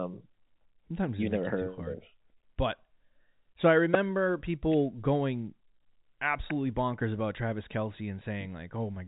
Um, Sometimes you never heard too hard. But so I remember people going absolutely bonkers about Travis Kelce and saying like, "Oh my